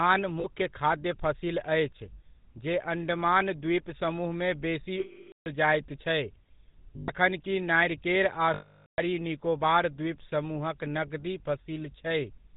धान, मुख्य खाद्य फसिल अछि जे अंडमान द्वीप समूहमे बेसी जाइत छै जखनकि नारिकेर आ निकोबार द्वीप समूहक नकदी फसिल छै।